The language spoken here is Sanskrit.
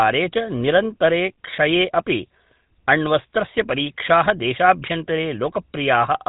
च निरन्तरे क्षये अपि, अण्वस्त्रस्य परीक्षाः देशाभ्यन्तरे लोकप्रियाः